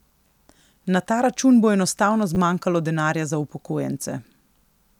Na ta račun bo enostavno zmanjkalo denarja za upokojence.